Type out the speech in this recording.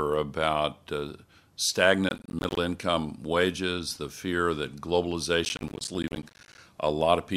about uh, stagnant middle income wages, the fear that globalization was leaving a lot of